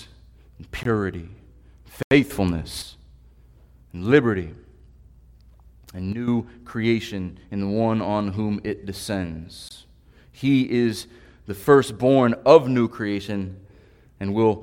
and purity, faithfulness and liberty and new creation in the one on whom it descends. He is the firstborn of new creation and will